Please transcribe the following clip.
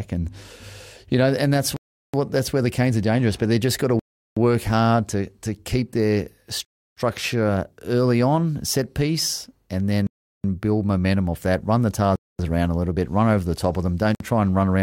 and you know and that's what that's where the Canes are dangerous. But they just got to work hard to to keep their structure early on set piece and then build momentum off that. Run the Tahs around a little bit, run over the top of them. Don't try and run around